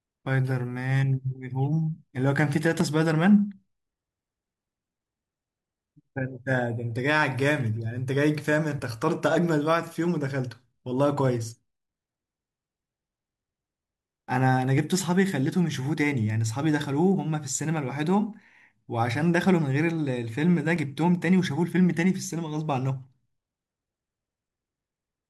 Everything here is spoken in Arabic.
سبايدر مان هوم اللي هو كان فيه تلاتة سبايدر مان ده انت ده انت جاي على الجامد يعني انت جاي فاهم انت اخترت اجمل واحد فيهم ودخلته والله كويس انا انا جبت اصحابي خليتهم يشوفوه تاني يعني اصحابي دخلوه هم في السينما لوحدهم وعشان دخلوا من غير ال- الفيلم ده جبتهم تاني وشافوه الفيلم تاني في السينما غصب عنهم